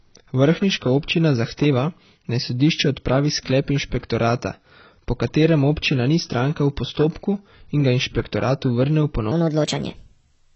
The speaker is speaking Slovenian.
Vrhniška občina zahteva, naj sodišče odpravi sklep inšpektorata, po katerem občina ni stranka v postopku, in ga inšpektoratu vrne v ponovno odločanje.